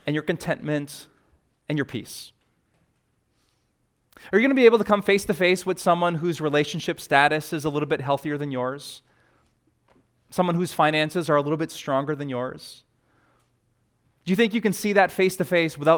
and your contentment and your peace? Are you going to be able to come face to face with someone whose relationship status is a little bit healthier than yours? Someone whose finances are a little bit stronger than yours? Do you think you can see that face to face